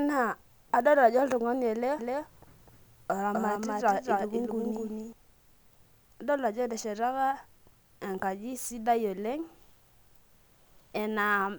naa adoolta ajo oltungani ele oramatita, ilukunkuni. adol ajo eteshata enkaji sidai oleng anaa